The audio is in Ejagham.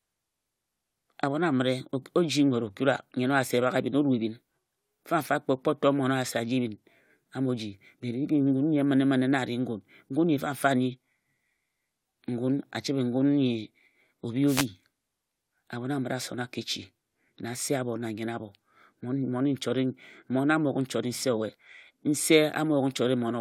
abhon amire o ji nwet o kura nnyen owa se bak e nue ebhin o rue ebhin. Fa mfa kpe o kpo mmon owa se a jiebhin amo ji. Ngun nyi emine-mine na a ri ngun. Ngun nyi famfa nnyi a chibhe ngun nyi obhi obhi. Abhon a mire a sona ka echi na ase abho na anyen abho. Mmon a bho yuk nchot i nnyen owe, Nse a mo yuk nchot mmon